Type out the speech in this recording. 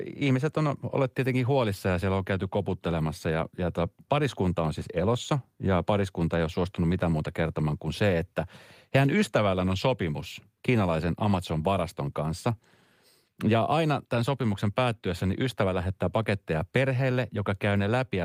ihmiset on olleet tietenkin huolissa ja siellä on käyty koputtelemassa. Ja, ja ta, tota, pariskunta on siis elossa ja pariskunta ei ole suostunut mitään muuta kertomaan kuin se, että heidän ystävällään on sopimus kiinalaisen Amazon-varaston kanssa – ja aina tämän sopimuksen päättyessä niin ystävä lähettää paketteja perheelle, joka käy ne läpi ja